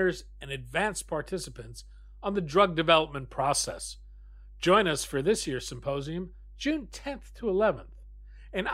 and advanced participants on the drug development process. Join us for this year's symposium, June 10th to 11th. An